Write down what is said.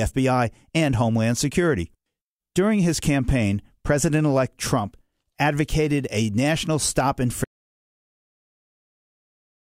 FBI, and Homeland Security. During his campaign, President elect Trump advocated a national stop and frisk